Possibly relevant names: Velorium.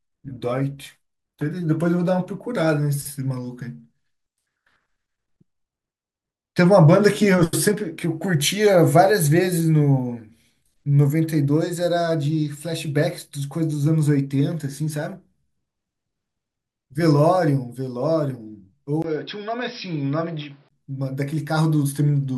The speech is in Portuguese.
Deutsch. Entendeu? Depois eu vou dar uma procurada nesse maluco aí. Teve uma banda que eu sempre que eu curtia várias vezes no noventa e dois era de flashbacks das coisas dos anos oitenta assim, sabe? Velorium, Velorium. Ou eh, tinha um nome assim, um nome de, uma- daquele carro do, Extermin- do